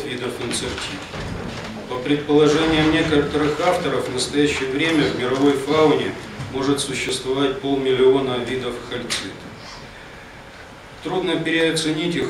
видов инцертит. По предположениям некоторых авторов, в настоящее время в мировой фауне – может существовать полмиллиона видов хальцита. Трудно переоценить их